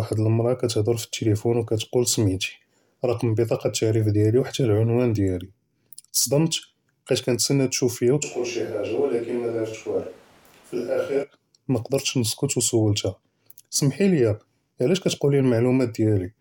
ואחד המרא כתחדר פי אל-טלפון ו کتقول اسميتي رقم بطاقة التعريف ديالي و حتی العنوان ديالي تصدمت בקט כנסנא תشاف פיה ו تقول שי حاجة ו לקין מא דרת וואלו פי אל-אחר مقدرتש נסקט ו סולתה אסמעלי ליה עלאש كتقول המידעאת דיאלי